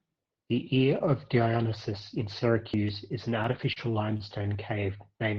The Ear of Dionysius in Syracuse is an artificial limestone cave named